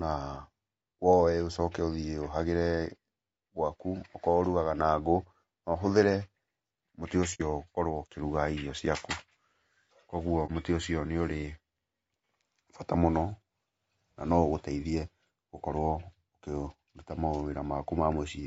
ũwoe ũtware gwaku akorwo ũragaga na ngũ na ũhũthĩre mũtĩ ũcio gũkĩruga irio ciaku. Koguo mũtĩ nĩ ũrĩ bata mũno na no ũgũteithiĩ gũkorwo ũkĩruta mawĩra maku ma mũciĩ